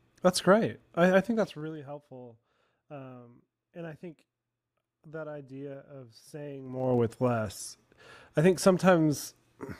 That's great. I, I think that's really helpful. Um, and I think that idea of saying more with less, I think sometimes